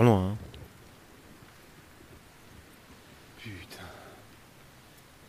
loin. Hein. Putain.